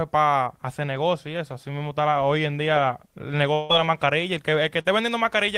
para hacer negocio y eso, así mismo está hoy en día el negocio de la mascarilla, el que, esté vendiendo mascarilla